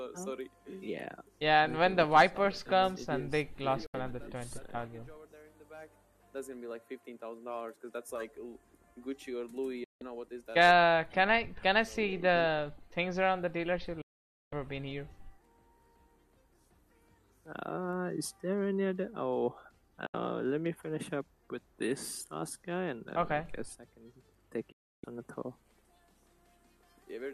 So, oh. Sorry. Yeah. Yeah, and when the wipers comes and they lost another twenty target that's gonna be like fifteen thousand dollars because that's like Gucci or Louis. know what is that. Uh, can I can I see the things around the dealership? never been here. Uh, is there any other? Oh, uh, let me finish up with this last guy, and then okay. I guess I can take on the tour. Yeah, we're